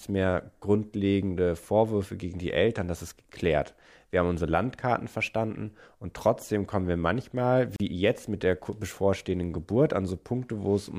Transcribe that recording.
mehr grundlegende Vorwürfe gegen die Eltern, das ist geklärt. Wir haben unsere Landkarten verstanden und trotzdem kommen wir manchmal, wie jetzt mit der bevorstehenden Geburt, an so Punkte, wo es um